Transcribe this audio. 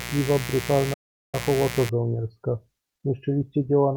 hałaśliwa, brutalna hołoto żołnierska, zniszczyliście dzieła